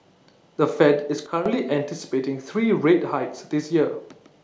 the fed is currently anticipating three rate hikes this year